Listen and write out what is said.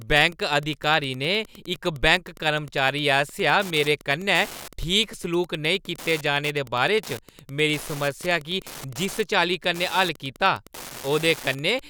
bank अधिकारी ने इक बैंक कर्मचारी आसेआ मेरे कन्नै ठीक सलूक नेईं कीते जाने दे बारे च मेरी समस्या गी जिस चाल्ली कन्नै हल्ल कीता, ओह्दे कन्नै